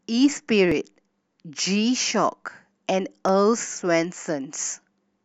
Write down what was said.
Espirit G Shock and Earl's Swensens